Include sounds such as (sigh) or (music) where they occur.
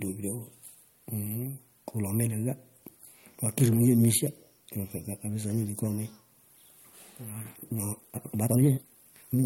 kidogo kidogo, mmh, wolo melo ghaa. Tokirumu ye misho kap (hesitation) kapisa nyini koomoi, aai, nyo ombo otena yeei momiye